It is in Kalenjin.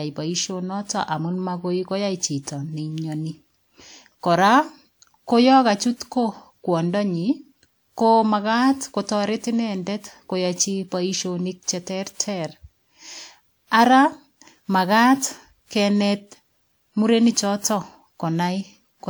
boishonoto amun makoi koyai chito neimyoni kora koyoo kachutko kwondonyi ko makat kotoreti inendet koyoichi boishonik cheterter ara makat kenet murenichoto konai